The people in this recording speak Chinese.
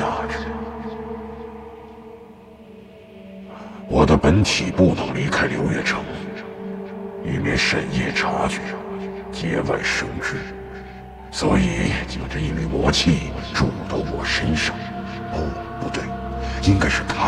值。我的本体不能离开流月城，以免深夜察觉，节外生枝。所以将这一缕魔气注入到我身上。哦，不对，应该是他